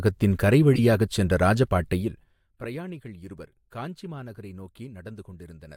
தடாகத்தின் கரை வழியாகச் சென்ற இராஜபாட்டையில் பிரயாணிகள் இருவர் காஞ்சி மாநகரை நோக்கி நடந்து கொண்டிருந்தனர்.